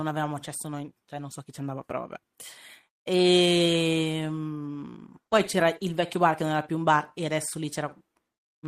avevamo accesso noi, cioè non so chi ci andava, però vabbè. E ehm, poi c'era il vecchio bar che non era più un bar e adesso lì c'era